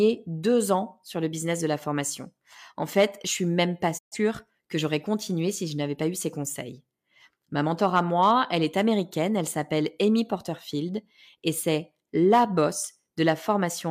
deux ans sur le business de la formation. En fait, je suis même pas sûre que j'aurais continué si je n'avais pas eu ses conseils. Ma mentor à moi, elle est américaine, elle s'appelle Amy Porterfield et c'est la boss de la formation